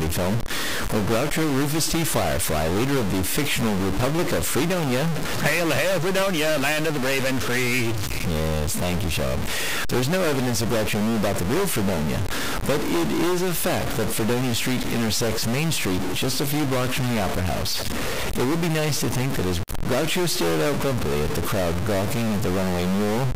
film, where Groucho Rufus T. Firefly, leader of the fictional Republic of Fredonia, hail, hail Fredonia, land of the brave and free. Yes, thank you, Sean. There's no evidence that Groucho knew about the real Fredonia, but it is a fact that Fredonia Street intersects Main Street just a few blocks from the Opera House. It would be nice to think that his Groucho stared out grumpily at the crowd gawking at the runaway mule,